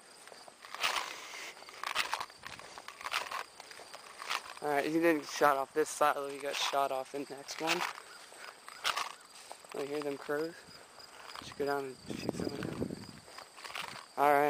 Alright, he didn't get shot off this silo, he got shot off the next one. I hear them crows. Should go down and shoot some of them. Alright,